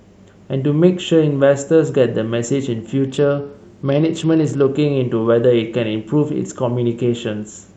and to make sure investors get the message in future management is looking into whether it can improve its communications